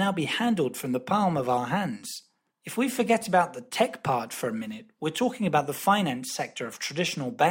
now be handled from the palm of our hands. If we forget about the tech part for a minute, we're talking about the finance sector of traditional